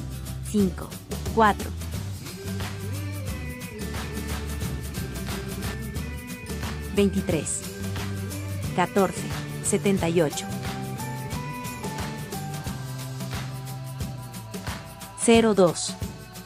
5 4 23 14 78 02